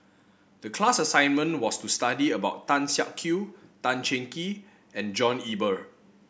the class assignment was to study about Tan Siak Kew Tan Cheng Kee and John Eber